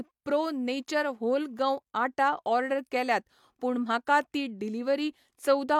pro nature whole गंव आटा order केल्यात पूण म्हाका ती डिलिव्हरी चवदा